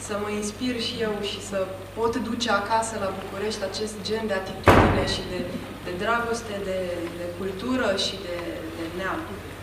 să mă inspir și eu și să pot duce acasă la București acest gen de atitudine și de, de dragoste, de, de cultură și de, de neam.